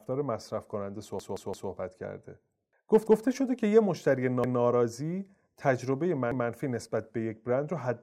مصرف کننده صحبت کرده گفته شده که یه مشتری ناراضی تجربه منفی نسبت به یک برند رو